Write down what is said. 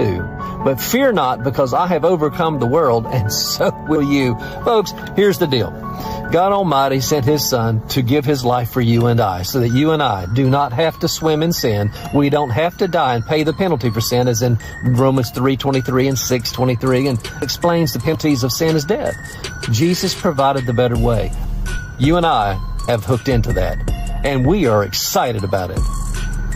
too. But fear not, because I have overcome the world, and so will you. Folks, here's the deal God Almighty sent His Son to give His life for you and I, so that you and I do not have to swim in sin. We don't have to die and pay the penalty for sin, as in Romans 3.23 and 6.23, and explains the penalties of sin as death. Jesus provided the better way. You and I have hooked into that, and we are excited about it.